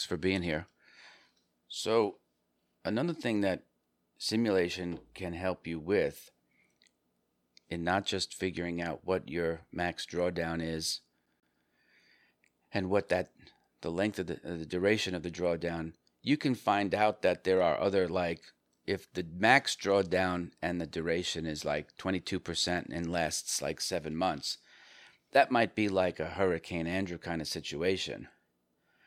for being here. So, another thing that simulation can help you with in not just figuring out what your max drawdown is and what that the length of the, uh, the duration of the drawdown, you can find out that there are other like if the max drawdown and the duration is like 22% and lasts like 7 months, that might be like a Hurricane Andrew kind of situation